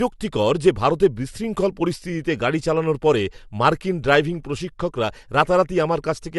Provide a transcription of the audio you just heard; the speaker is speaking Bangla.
বিরক্তিকর যে ভারতে বিশৃঙ্খল পরিস্থিতিতে গাড়ি চালানোর পরে মার্কিন ড্রাইভিং প্রশিক্ষকরা রাতারাতি আমার কাছ থেকে